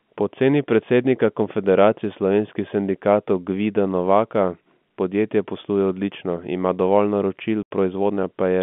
Po oceni predsednika Konfederacije slovenskih sindikatov Gvida Novaka podjetje posluje odlično, ima dovolj naročil, proizvodnja pa je